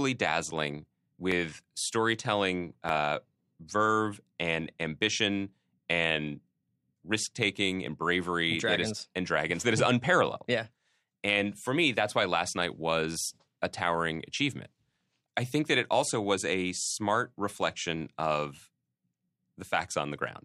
dazzling with storytelling uh, verve and ambition and risk taking and bravery and dragons. and dragons that is unparalleled. yeah. And for me, that's why last night was a towering achievement. I think that it also was a smart reflection of the facts on the ground.